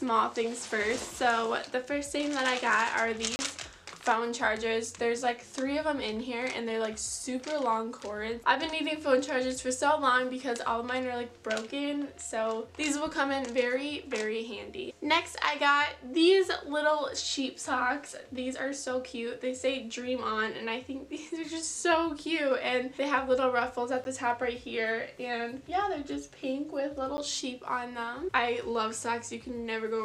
small things first. So the first thing that I got are these phone chargers. There's like three of them in here and they're like super long cords. I've been needing phone chargers for so long because all of mine are like broken. So these will come in very, very handy. Next, I got these little sheep socks. These are so cute. They say dream on and I think these are just so cute. And they have little ruffles at the top right here. And yeah, they're just pink with little sheep on them. I love socks. You can never go